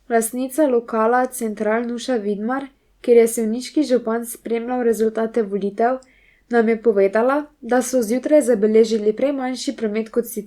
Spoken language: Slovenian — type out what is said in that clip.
Lastnica lokala Central Nuša Vidmar, kjer je sevniški župan spremljal rezultate volitev, nam je povedala, da so zjutraj zabeležili prej manjši promet kot